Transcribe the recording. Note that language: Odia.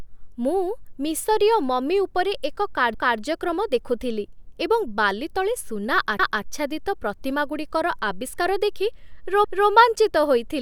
ମୁଁ ମିଶରୀୟ ମମି ଉପରେ ଏକ କାର୍ଯ୍ୟକ୍ରମ ଦେଖୁଥିଲି ଏବଂ ବାଲି ତଳେ ସୁନା ଆଚ୍ଛାଦିତ ପ୍ରତିମାଗୁଡ଼ିକର ଆବିଷ୍କାର ଦେଖି ରୋମାଞ୍ଚିତ ହୋଇଥିଲି।